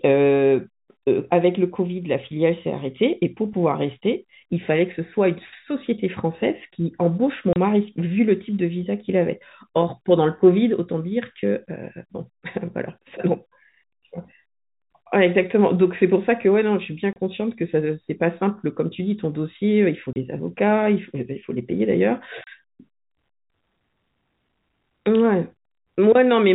euh, euh, avec le Covid, la filiale s'est arrêtée et pour pouvoir rester, il fallait que ce soit une société française qui embauche mon mari, vu le type de visa qu'il avait. Or, pendant le Covid, autant dire que, euh, bon, voilà, ça non. Ouais, exactement. Donc c'est pour ça que ouais, non, je suis bien consciente que ça, c'est pas simple. Comme tu dis, ton dossier, euh, il faut les avocats, il faut, eh ben, il faut les payer d'ailleurs. Ouais. Moi, non, mais